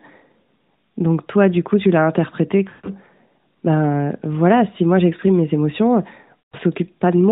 Donc toi, du coup, tu l'as interprété comme ben voilà, si moi j'exprime mes émotions, s'occupe pas de